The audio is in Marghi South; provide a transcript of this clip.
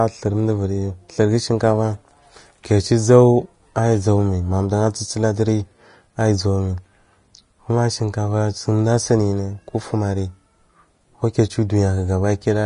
tor duwoviyiyu tor gu shinkafa kiya aca zawo ayi zawo mai matuma din su sula duri ayi zan mai kuma shinkafa chin du asunyine kofumari kokoya acu daya ko gabakidaya